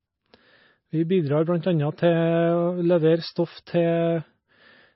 Vi bidrar blant anna til å levere stoff til